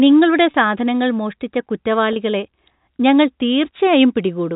നിങ്ങളുടെ സാധനങ്ങൾ മോഷ്ടിച്ച കുറ്റവാളികളെ ഞങ്ങൾ തീർച്ചയായും പിടികൂടും.